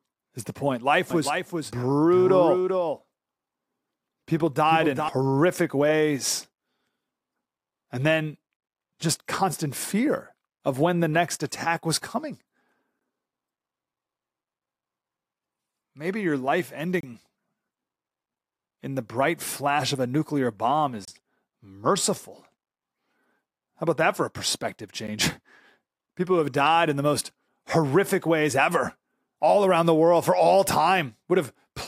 is the point. Life was brutal. People died in horrific ways. And then just constant fear of when the next attack was coming. Maybe your life ending in the bright flash of a nuclear bomb is merciful. How about that for a perspective change? People who have died in the most horrific ways ever, all around the world for all time, would have